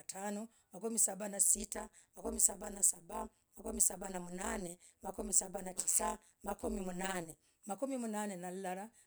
nagatanoo, makomii sabah na sita, makomii sabah na sabah, makomii sabah na mnane, makomii sabah na sitah, makomii mnane, makomii mnane na rilalah,